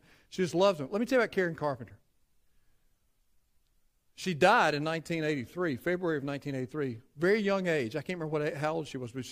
she just loves them. Let me tell you about Karen Carpenter. She died in 1983, February of 1983, very young age. I can't remember what, how old she was, but